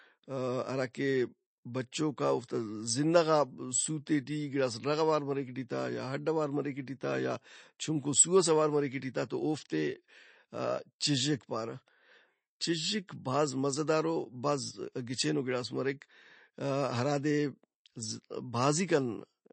ہراکہ بچوکا اوفتا زندہ غا سُوتے ٹی گِڑاس رغ اوار مریک ای ٹی تا یا ہڈ اوار مریک ای ٹی تا یاچُھنکو سُو ئس اوار مریک ای ٹی تا تو اوفتے چِزِّک پارہ۔ چِزّک بھاز مزہ دارو بھازو گچینو گڑاس مریک۔ آ- ہرادے بھازی کن